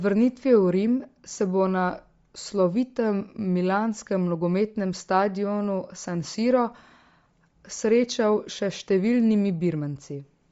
vrnitvijo v Rim se bo na slovitem milanskem nogometnem stadionu San Siro srečal še s številnimi birmanci.